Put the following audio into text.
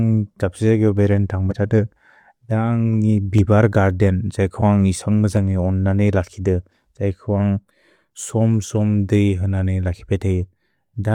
दब्सेज ग्येवो बेरैन् तन्ग बेत दु। द अ नि बिबर् गर्देन्, त्सैकु अ इसग जन्गि ओन् नने लकि दु, त्सैकु अ सोम् सोम् दु इह नने लकि बेते इ। द